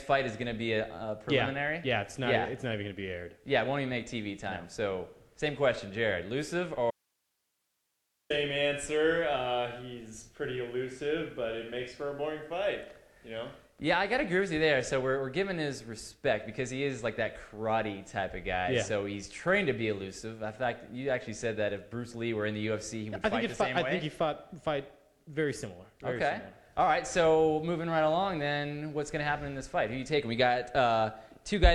fight is going to be a, a preliminary. Yeah. yeah, it's not. Yeah. It's not even going to be aired. Yeah, it won't even make TV time. No. So, same question, Jared: elusive or Same answer. Uh, he's pretty elusive, but it makes for a boring fight. You know. Yeah, I gotta agree with you there. So we're, we're giving his respect because he is like that karate type of guy. Yeah. So he's trained to be elusive. In fact, you actually said that if Bruce Lee were in the UFC, he would I fight the fought, same way. I think he fought fight very similar. Very okay. Similar. All right. So moving right along, then what's gonna happen in this fight? Who you taking? We got uh, two guys